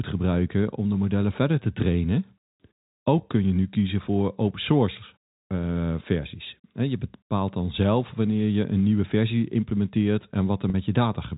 gebruiken om de modellen verder te trainen? Ook kun je nu kiezen voor open source uh, eh, versies. Je bepaalt dan zelf wanneer je een nieuwe versie implementeert en wat er met je data